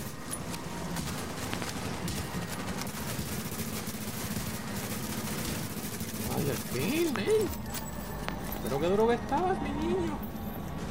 ¡Ay, al fin, men! Pero qué duro que estabas, mi niño.